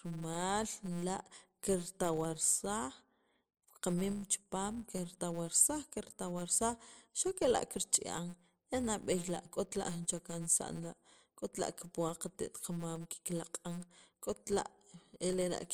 rimal jun la' kirtawarsaj kamin chipaam kirtawarsak kirtawarsaj xa' kela' kirch'ia'n e nab'eey la' k¿otla¿ jun chakansa'n la' k'ot la' kipuwaq li qate't qamam kiklaq'an k'ot la' e lera'